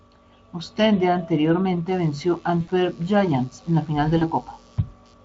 Oostende anteriormente venció Antwerp Giants en la final de la Copa.